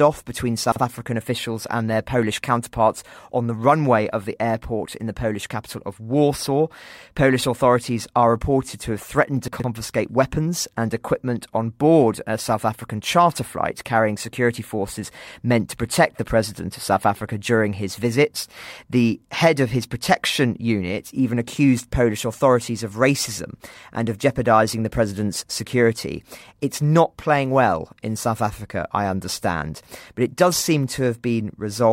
between South African officials and their Polish counterparts on the runway of the airport in the Polish capital of Warsaw. Polish authorities are reported to have threatened to confiscate weapons and equipment on board a South African charter flight carrying security forces meant to protect the president of South Africa during his visits. The head of his protection unit even accused Polish authorities of racism and of jeopardizing the president's security security. It's not playing well in South Africa, I understand, but it does seem to have been resolved,